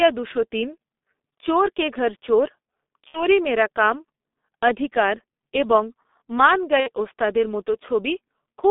দুশো তিন’, ‘চোর কে ঘর চোর’, ‘চোরী মেরা কাম’, ‘অধিকার’ এবং ‘মান গয়ে ওস্তাদ’ এর মতো ছবি খুব